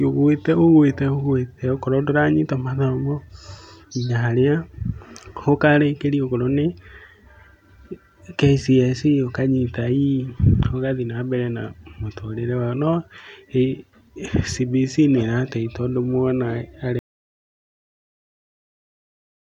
ũgwĩte ũgwĩte ũgwite, okorwo ndũranyita mathomo. Nginya harĩa ũkarĩkĩria okorwo nĩ KCSE ũkanyita ii, ũgathiĩ na mbere na mũtũrĩre wao. No CBC nĩ ĩrateithia tondũ mwana areka